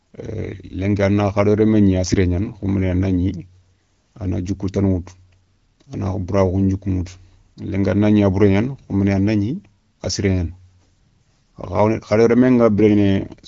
lenki a na hadama remme gni a siré gnani khounbané a na gni a na djikou tana woutou, a na bourakhou ndjikou ηutu, lenki a na gni a buregnani khounbané a na gni a siré gnani. hadama remme nga biréné